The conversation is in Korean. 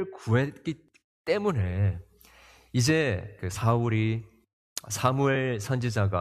구했기 때문에 이제 그 사울이 사무엘 선지자가